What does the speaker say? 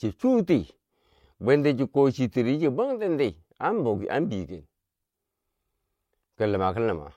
chiya chi chwouti bwenta chi ko chi tiri ko chiya bwan tenti am an begen ki luma ki luma